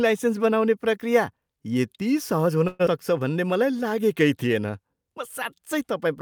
Licence बनाउने प्रक्रिया यति सहज हुन सक्छ भन्ने मलाई लागेकै थिएन। म साँच्चै तपाईँप्रति